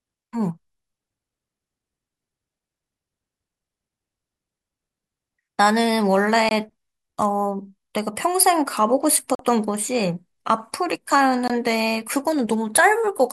응. 나는 원래, 어, 내가 평생 가보고 싶었던 곳이 아프리카였는데, 그거는 너무 짧을 것